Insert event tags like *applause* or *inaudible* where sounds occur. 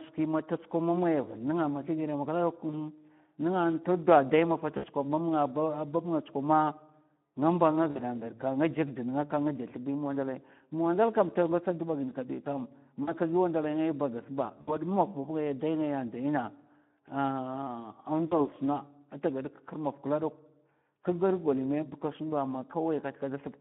skwi man ta tskwa mam ngaya avuna nènga man kèghèda makla dok ngana ta dwa dai mafa ta tsukwa mam nga a bab nga tsukwa ma, nga mba nga gada gad ka nga jèkad nènga a ngada slibi mma wadalahi, mma wadal kam ta ngwatsa dba gin kabi kam man ka gi wandalai ngay ba gas ba gwad mu maf bab ngaya a dai ngaya daina *hesitation* a ndo suna a ta kkir maf kla dok, ka gad gwali mèmè mba ka sun ba amma kawai kada slab